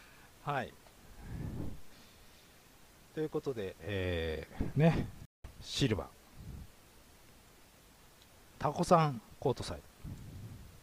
はいということでえー、ねシルバータコさんコートサイ